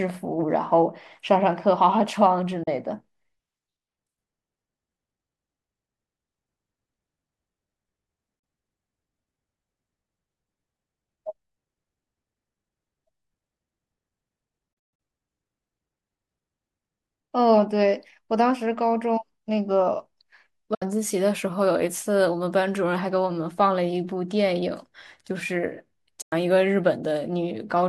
服，然后上上课化化妆之类的。哦，对，我当时高中那个晚自习的时候，有一次我们班主任还给我们放了一部电影，就是讲一个日本的女高